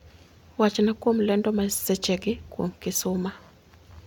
Wachna kuom lendo masechegi kuom kisuma